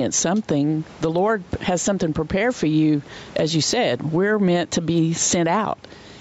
something, the Lord has something prepared for you. As you said, we're meant to be sent out